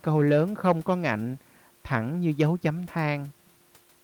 câu lớn không có ngạnh, thẳng như dấu chấm than.